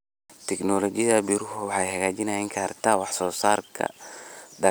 Tignoolajiyada beeruhu waxay hagaajin kartaa wax soo saarka